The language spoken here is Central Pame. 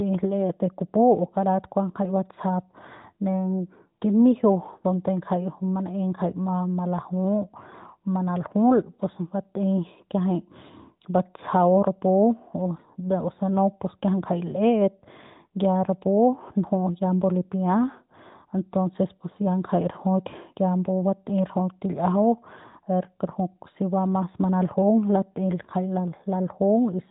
l'et re kupu karat kuas kjay batsajap ne kimijiu donde jay juy mana'ey ngajay malaju manaljul pus bat'ey kiajay batsajau rapu o se no pus kiajay l'et ya rapu nju'u ya mbu lipia entonces ya jay rajuik ya mbu bat'ey rajuik til'iajau se va mas manaljung bat'ey jay laljung y